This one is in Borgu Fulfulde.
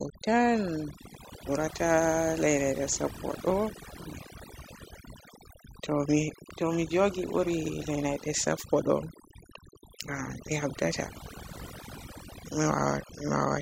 tan. Bura ta naylade sappo ɗo mi. To mi njoogi buri naylande sappo ɗo a a mi habdata, mi mi wawata